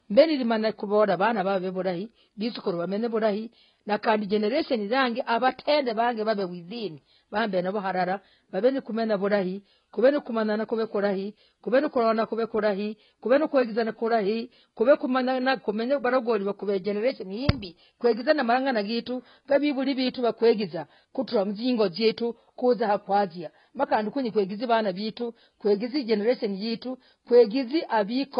Mb nalimenyah kuvolah vanaa vag wamenye vulai visukuruu vag nandii jenereshen yag wavatend wav widhinii nambemoyo halalah wavenakumenyah wave valai kuv nakumanyanah kuv kurai kuv nololah kuv kurai kuv nakwiginana kurai kuv kumanyanaa kumenye ku varagoli jenereshen yasai ni himbii kugizan mang'ana geetu na mavulii vetuu wakwigizaa kutrah mzingoo yetuu kuzaa wakwazia nandii kwenyii kweegize vanaaa vetuu kweegize jenereshen yetu kweegize